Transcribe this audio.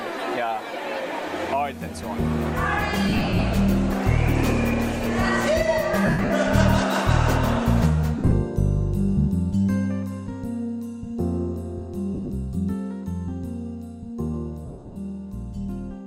yeah, art and so on.